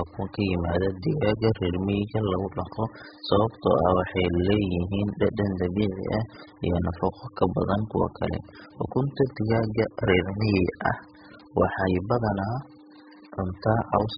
kuwa ka yimaada digaagga reer miyiga lagu dhaqo sababtoo ah waxay leeyihiin dhadhan dabiici ah iyo nafaqo ka badan kuwa kale. Ukunta digaagga reer miyi waxay badanaa cuntaan cawska